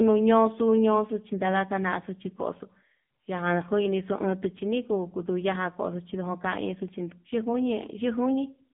no'o xhuñoxo chintada naxo koxo, yanajuinixu onduu chiniku kutuya koxo chindo'o nuka inixu chinduntio nuñi tujuñi.